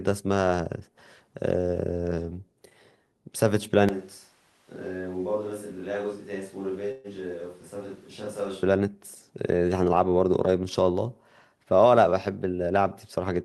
كده اسمها آه، سافيج بلانيت وبرضه لسه ليها جزء تاني اسمه ريفينج اوف ذا سافيج بلانيت دي هنلعبه برضه قريب ان شاء الله فاه لا بحب اللعب دي بصراحة جدا